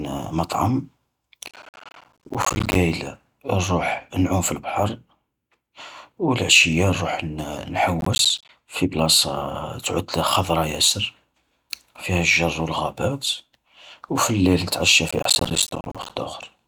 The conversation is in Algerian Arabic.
مطعم وفي القايلة نروح نعوم في البحر، والعشية نروح ن-نحوس في بلاصة تعود خضرة ياسر، فيها الشجر والغابات، وفي الليل نتعشى في احسن ريستورن وخداخر.